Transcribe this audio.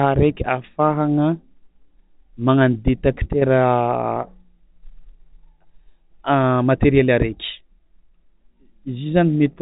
raha araiky ahafahagna magnano détecteur materiely araiky, izy io zany mety